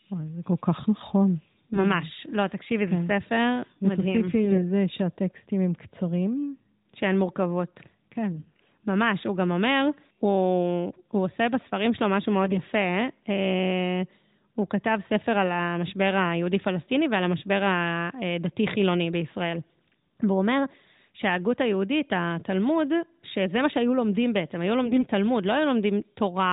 וואי, זה כל כך נכון. ממש. לא, תקשיבי, כן. זה ספר מדהים. ותוסיפי לזה שהטקסטים הם קצרים. שהן מורכבות. כן. ממש, הוא גם אומר, הוא, הוא עושה בספרים שלו משהו מאוד יפה. אה, הוא כתב ספר על המשבר היהודי-פלסטיני ועל המשבר הדתי-חילוני בישראל. והוא אומר שההגות היהודית, התלמוד, שזה מה שהיו לומדים בעצם, היו לומדים תלמוד, לא היו לומדים תורה